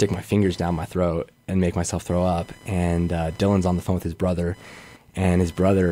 stick my fingers down my throat and make myself throw up. And uh, Dylan's on the phone with his brother, and his brother